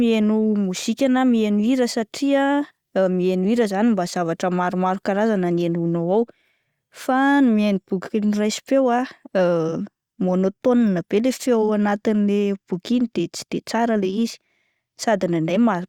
mihaino mozika na miheno hira satria ah miheno hira zany mba zavatra maromaro karazana no henoinao ao, fa ny mihaino boky noraisim-peo ah monotone be ilay feo ao antin'ilay boky iny de tsy de tsara ilay izy sady indraindray